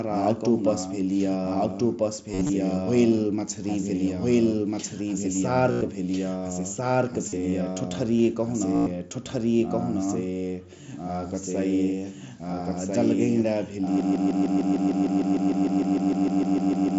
हमरा कहुन अक्टोपस भेलिय, हसे ह्वेल मछ्हरिया भेलिय, हसे शार्क भेलिय हसे ठोठरी कहुन । अ हसे अ कथसाइ अ जलगैणा भेलिय, अ